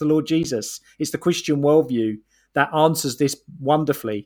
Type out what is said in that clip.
the Lord Jesus. It's the Christian worldview that answers this wonderfully.